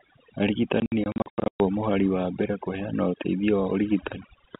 Arigitani nĩo makoragwo mũhari wa mbere kũheana ũteithio wa ũrigitani.